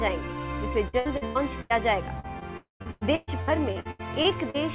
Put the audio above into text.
जाएंगे जिसे जल्द लॉन्च किया जाएगा देश भर में एक देश